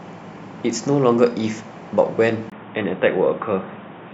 it's no longer if but when an attack would occur